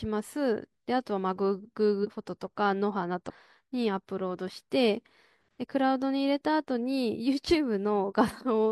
ます。で、あとはまあ、グー Google フォトとか、野花とにアップロードして、で、クラウドに入れた後に YouTube の画像